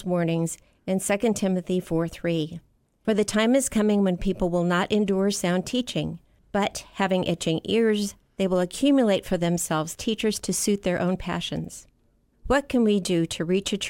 warnings in 2 Timothy 4 3. For the time is coming when people will not endure sound teaching, but having itching ears, they will accumulate for themselves teachers to suit their own passions. What can we do to reach a